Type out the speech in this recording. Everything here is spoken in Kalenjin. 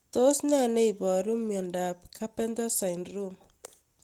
Tos iparu nee miondop Carpenter syndrome